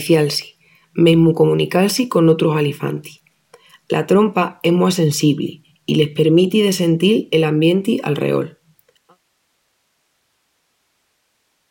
caricial-si i mesmu comunical-si con otrus alifantis. La trompa es mu assensibli i les premiti de sentil el ambienti alreol. Amus, que la trompa es pa ellus comu sabel